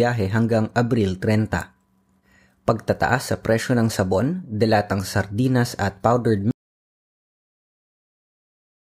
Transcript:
biyahe hanggang Abril 30. Pagtataas sa presyo ng sabon, delatang sardinas at powdered